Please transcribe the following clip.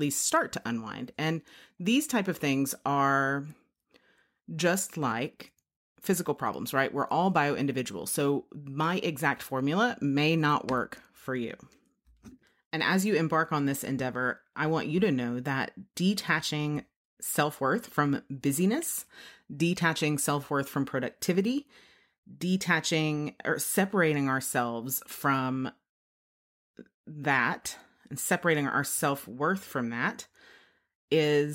least start to unwind. And these type of things are just like physical problems, right? We're all bio individuals. So my exact formula may not work for you. And as you embark on this endeavor, I want you to know that detaching self worth from busyness, detaching self worth from productivity, detaching or separating ourselves from that and separating our self worth from that is